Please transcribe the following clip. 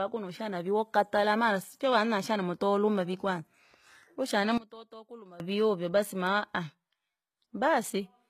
waku woshana vii ukatala mara fyauanze nashana muto woluma ni kwanza. Ushane mutoto kuluma vi- ovya. Basi ma- aha, baasi!